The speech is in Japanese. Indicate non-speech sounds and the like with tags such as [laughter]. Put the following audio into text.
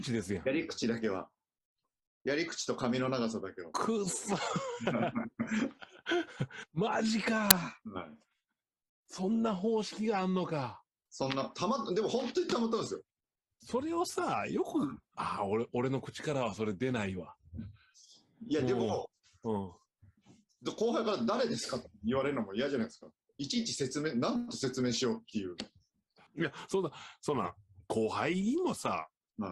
口ですやん。やり口だけは。やり口と髪の長さだけは。くっそ [laughs] マジか、はい、そんな方式があんのか。そんな、たま、でも本当にたまたまですよ。それをさ、よく、ああ、俺、俺の口からはそれ出ないわ。いや、でも、うん。後輩から誰ですかって言われるのも嫌じゃないですか。いちいち説明、なんと説明しようっていう。いや、そんな、そんな、後輩にもさ、う